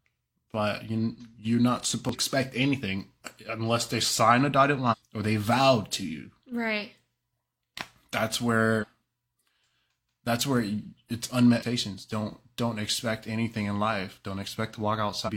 but you, you're not supposed expect anything unless they sign a dotted or they vowed to you. Right. That's where that's where it's unmet expectations. Don't don't expect anything in life. Don't expect to walk outside